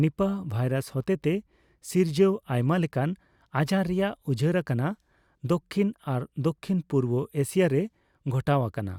ᱱᱤᱯᱟᱦ virus ᱦᱚᱛᱮ ᱛᱮ ᱥᱤᱨᱡᱟᱣ ᱟᱭᱢᱟ ᱞᱮᱠᱟᱱ ᱟᱡᱟᱨ ᱨᱮᱭᱟᱜ ᱩᱡᱷᱟᱹᱨ ᱟᱠᱟᱱᱟ ᱫᱚᱠᱷᱤᱱ ᱟᱨ ᱫᱚᱠᱷᱤᱱ ᱯᱩᱨᱵᱚ ᱮᱥᱤᱭᱟ ᱨᱮ ᱜᱷᱚᱴᱟᱣ ᱟᱠᱟᱱᱟ